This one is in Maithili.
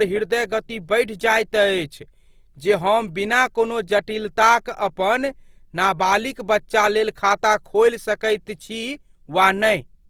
हृदयगति बढ़ि जाइत अछि जे हम बिना कोनो जटिलताक अपन नाबालिक बच्चालेल खाता खोलि सकैत छी वा नहि।